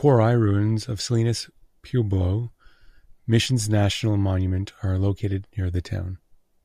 Quarai Ruins of Salinas Pueblo Missions National Monument are located near the town.